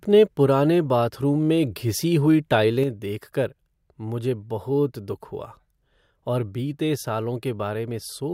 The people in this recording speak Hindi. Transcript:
अपने पुराने बाथरूम में घिसी हुई टाइलें देख कर मुझे बहुत दुख हुआ और बीते सालों के बारे में सोच